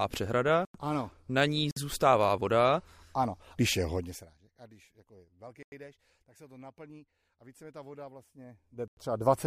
přehrada, ano. na ní zůstává voda. Ano, když je hodně srážek a když jako je velký dešť, tak se to naplní a více ta voda vlastně jde třeba 20